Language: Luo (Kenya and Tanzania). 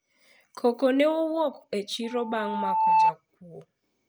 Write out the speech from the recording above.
koko ne owuok e chiro bang' mako jakuwo